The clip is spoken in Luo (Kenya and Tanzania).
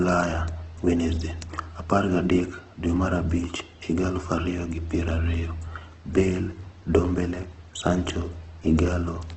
Ulaya Wednesday apar gi adek dwe mar abich higa aluf ariyo gi pier ariyo: Bale, Ndombele, Sancho, Ighalo,